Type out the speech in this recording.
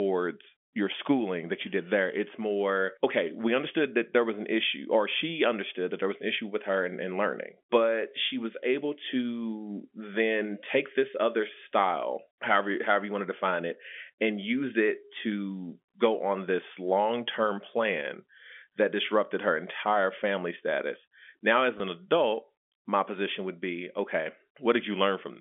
towards your schooling that you did there. It's more, okay, we understood that there was an issue, or she understood that there was an issue with her and learning, but she was able to then take this other style, however, however you want to define it, and use it to go on this long term plan that disrupted her entire family status. Now, as an adult, my position would be okay, what did you learn from